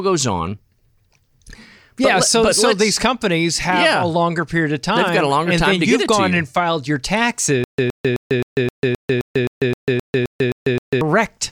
goes on. But yeah, so so these companies have yeah, a longer period of time. They've got a longer and time. And you've gone and filed your taxes, correct,